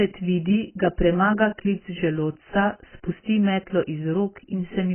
vidi, ga premaga klic želodca, spusti metlo iz rok in se